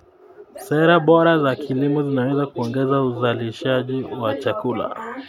Sera bora za kilimo zinaweza kuongeza uzalishaji wa chakula.